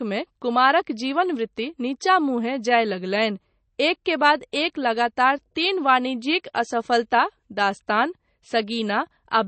कुमारक जीवन वृत्ति नीचा मुँहे जाय लगलनि, एक के बाद एक लगातार तीन वाणिज्यिक असफलता 'दास्तान', 'सगीना' आ